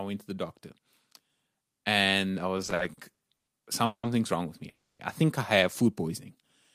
went to the doctor and I was like, something's wrong with me. I think I have food poisoning.